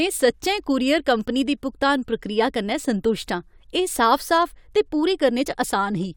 में सच्चैं courier company दी भुगतान प्रक्रिया कन्नै संतुश्ट आं। एह् साफ साफ ते पूरी करने च असान ही।